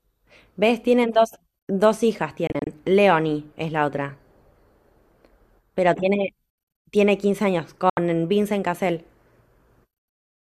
¿Ves? Tienen dos, dos hijas, tienen. Leonie es la otra. Pero tiene, tiene 15 años con Vincent Cassel,